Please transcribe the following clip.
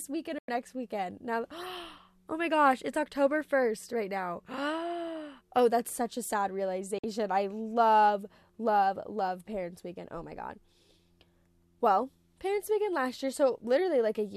weekend next weekend. Now, oh my gosh, it's October 1st right now. Oh, that's such a sad realization. I love, love, love Parents Weekend. Oh my God. Well, Parents Weekend last year, so literally like a